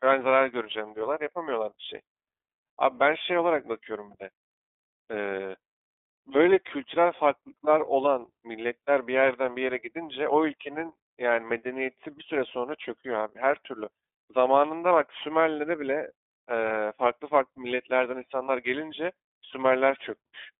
ben zarar göreceğim diyorlar. Yapamıyorlar bir şey. Abi ben şey olarak bakıyorum bir de. Ee, böyle kültürel farklılıklar olan milletler bir yerden bir yere gidince o ülkenin yani medeniyeti bir süre sonra çöküyor abi. Her türlü. Zamanında bak Sümerlere bile e, farklı farklı milletlerden insanlar gelince Sümerler çökmüş.